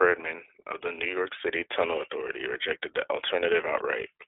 Friedman of the New York City Tunnel Authority rejected the alternative outright.